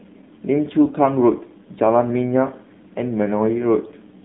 Lim Chu Kang Road Jalan Minyak and Benoi Road